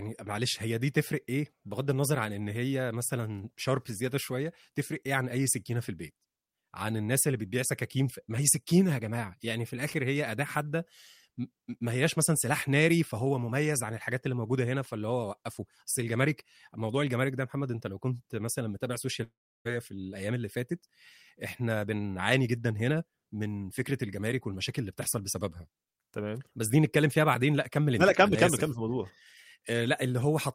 معلش هي دي تفرق ايه بغض النظر عن ان هي مثلا شارب زياده شويه تفرق ايه عن اي سكينه في البيت عن الناس اللي بتبيع سكاكين في... ما هي سكينه يا جماعه يعني في الاخر هي اداه حاده ما هياش مثلا سلاح ناري فهو مميز عن الحاجات اللي موجوده هنا فاللي هو وقفه اصل الجمارك موضوع الجمارك ده محمد انت لو كنت مثلا متابع سوشيال شويه في الايام اللي فاتت احنا بنعاني جدا هنا من فكره الجمارك والمشاكل اللي بتحصل بسببها تمام بس دي نتكلم فيها بعدين لا كمل لا لا كمل كمل كمل في الموضوع آه، لا اللي هو